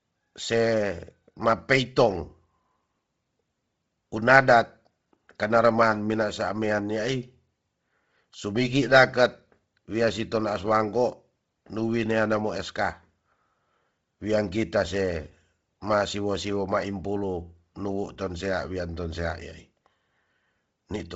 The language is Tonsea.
se ma peitong unadat kanaraman minasa mian yaai subihi daket wia si tonaas wangko nuwi noana mo sk wiang kita se ma siwo siwo ma impulu nuwu tonsea wian tonsea yaai nitu